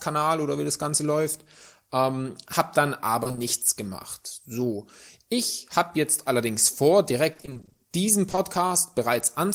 oder wie das Ganze läuft, ähm, habe dann aber nichts gemacht. So, ich habe jetzt allerdings vor, direkt in diesem Podcast bereits